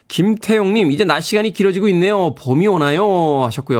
김태용님, 이제 낮 시간이 길어지고 있네요. 봄이 오나요? 하셨고요.